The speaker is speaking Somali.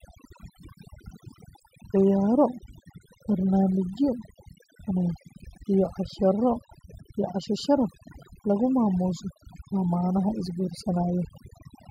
ciyaaro, barnaamijyo faneed iyo casho sharaf lagu maamuuso lamaanaha is-guursanaya.